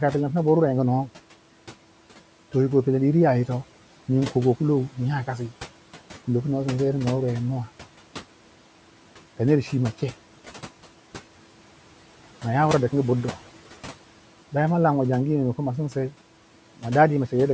ka peleni pna bur rwengu nuwau, to yiko peleni yiri ya yito, minko ko kulou inya kasi, kulo kuno sindiseni no rweni nuwa, ka ner chwi ma ce, maya wure di kingi burdo bayan malanwe jangi maimako ma sinsei ma dadima cika yadda